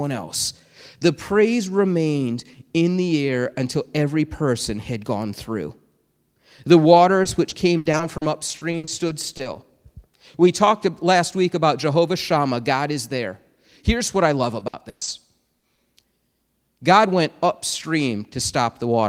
else. The praise remained in the air until every person had gone through. The waters which came down from upstream stood still. We talked last week about Jehovah Shammah, God is there. Here's what I love about this God went upstream to stop the water.